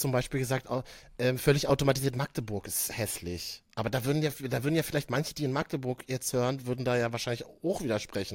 zum Beispiel gesagt, äh, völlig automatisiert Magdeburg ist hässlich. Aber da würden ja, da würden ja vielleicht manche, die in Magdeburg jetzt hören, würden da ja wahrscheinlich auch widersprechen.